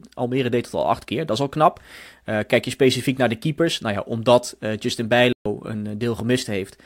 Almere deed het al acht keer, dat is al knap. Eh, kijk je specifiek naar de keepers. Nou ja, omdat Justin Bijlo een deel gemist heeft,